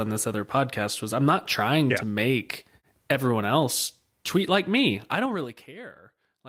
on this other podcast was I'm not trying yeah. to make everyone else tweet like me. I don't really care.